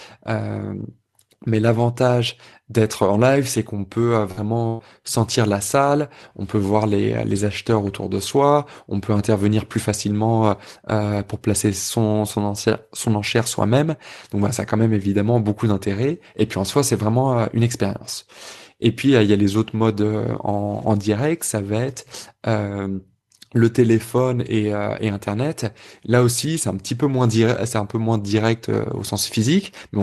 Mais l'avantage d'être en live, c'est qu'on peut euh, vraiment euh, sentir la salle, on peut voir euh, les, acheteurs autour de soi, on peut intervenir plus facilement pour placer son, son, enchère, son enchère soi-même. Donc ça a quand même évidemment beaucoup d'intérêt. Et puis en soi, c'est vraiment une expérience. Et puis, il y a les autres modes en, en, direct, ça va être le téléphone euh, et, internet là aussi c'est un petit peu moins direct c'est un peu moins direct euh, au sens physique mais